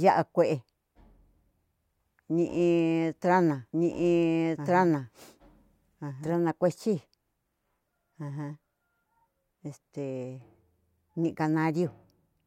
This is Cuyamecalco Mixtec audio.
Ya'a kue ñii trana ajan trana kuetyi ajan este ñii kanariu